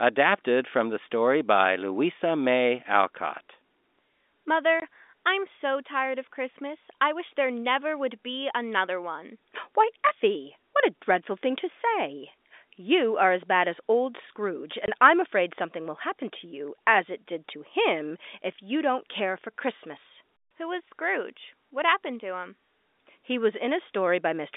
Adapted from the story by Louisa May Alcott. Mother, I'm so tired of Christmas. I wish there never would be another one. Why, Effie, what a dreadful thing to say. You are as bad as old Scrooge, and I'm afraid something will happen to you, as it did to him, if you don't care for Christmas. Who was Scrooge? What happened to him? He was in a story by Mr.